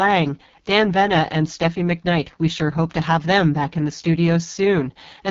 Lang, Dan Vena, and Steffi McKnight. We sure hope to have them back in the studio soon.